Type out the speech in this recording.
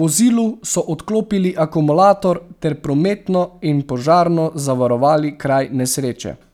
vozilu so odklopili akumulator ter prometno in požarno zavarovali kraj nesreče.